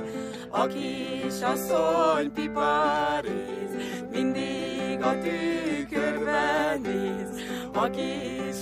A kisasszony pipáriz, mindig a tükörben néz. A